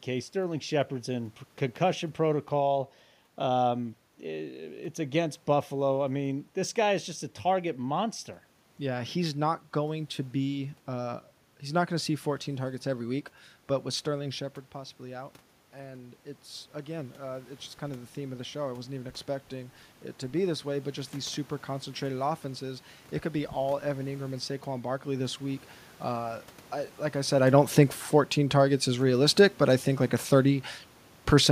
DK. Sterling Shepard's in concussion protocol. Um, it, it's against Buffalo. I mean, this guy is just a target monster. Yeah, he's not going to be. Uh, he's not going to see 14 targets every week, but with Sterling Shepard possibly out, and it's again uh, it's just kind of the theme of the show i wasn't even expecting it to be this way but just these super concentrated offenses it could be all evan engram and saquon barkley this week uh, I, like i said i don't think 14 targets is realistic but i think like a 30 percent